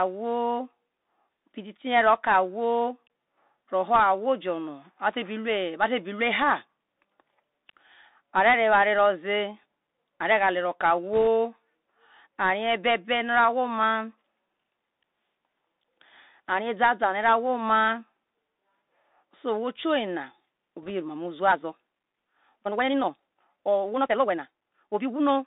di the ro ke awho wo ho awho jo no ate uma te bi lu ena are ro eware roze are ghale eoke ahwo arie ebebe no oro ahwo oma arie edada no ero ahwo oma so owho tio ye na obi yere oma mo uzuazu we no we rie ni no owho no okele owhe ne obi wino